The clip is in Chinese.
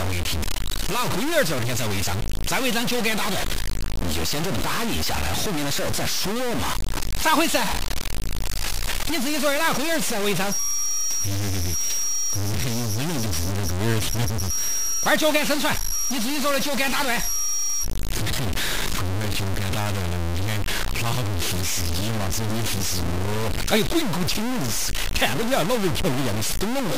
违停，那龟儿昨天在违章，在违章脚杆打断，你就先这么答应下来，后面的事儿再说嘛。咋回事？你自己说的，那龟儿子在违章。乖乖，我本来就是你的龟儿子的嘛！快脚杆伸出来，你自己说的脚杆打断。乖乖，脚杆打断了，二天哪个服侍你嘛？只有你服侍我。哎呀，鬼过亲，我日，看到你那老油条那个样子都恼